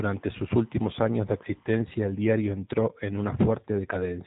Durante sus últimos años de existencia el diario entró en una fuerte decadencia.